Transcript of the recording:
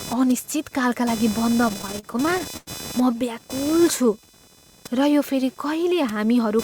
अनिश्चितकालका लागि बन्द भएकोमा म व्याकुल छु र यो फेरि कहिले हामीहरूका